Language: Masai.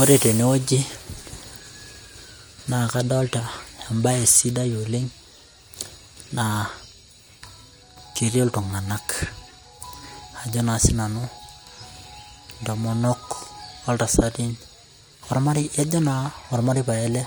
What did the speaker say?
Ore tenewueji na kadolta embae sidai oleng na ketii ltunganak ajo na sinanu intomonok ontasati ajo na ormareiobo le